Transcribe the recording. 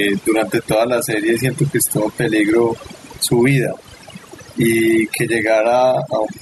durante toda la serie siento que estuvo en peligro su vida y que llegara a un